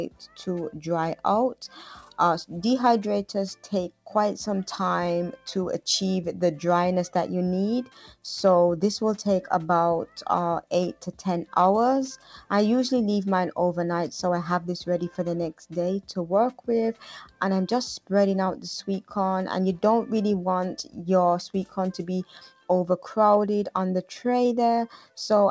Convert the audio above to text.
it to dry out uh, dehydrators take quite some time to achieve the dryness that you need so this will take about uh, 8 to 10 hours I usually leave mine overnight so I have this ready for the next day to work with and I'm just spreading out the sweet corn and you don't really want your sweet corn to be overcrowded on the tray there so